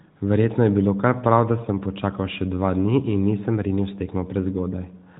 Verjetno je bilo kar prav, da sem počakal še dva dni in nisem rinil s tekmo prezgodaj.